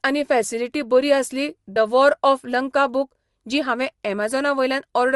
आनी फेसिलीटी बरी आसली the war of Lanka book जी हांवें एमाजेना वयल्यान ओर्डर